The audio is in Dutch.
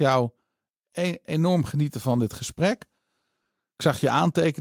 jou e-, enorm genieten van dit gesprek. Ik zag je aantekeningen